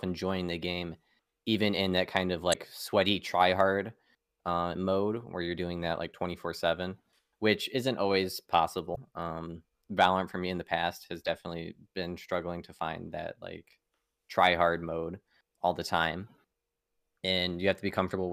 enjoying the game even in that kind of like sweaty try hard uh, mode where you're doing that like 24 7 which isn't always possible um, valorant for me in the past has definitely been struggling to find that like try hard mode all the time and you have to be comfortable